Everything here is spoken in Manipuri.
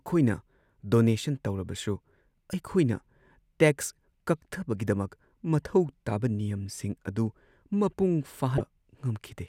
ꯃꯈꯣꯏꯅ ꯗꯣꯅꯦꯁꯟ ꯇꯧꯔꯕꯁꯨ, ꯑꯩꯈꯣꯏꯅ ꯇꯦꯛꯁ ꯀꯛꯊꯕꯒꯤꯗꯃꯛ ꯃꯊꯧ ꯇꯥꯕ ꯅꯤꯌꯝꯁꯤꯡ ꯑꯗꯨ ꯃꯄꯨꯡ ꯐꯥꯍꯟꯕ ꯉꯝꯈꯤꯗꯦ꯫